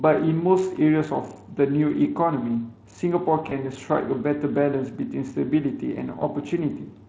but in most areas of the new economy Singapore can strike a better balance between stability and opportunity